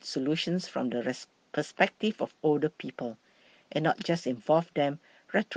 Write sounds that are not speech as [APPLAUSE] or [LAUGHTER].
solutions from the [UNINTELLIGIBLE] perspective of older people and not just involve them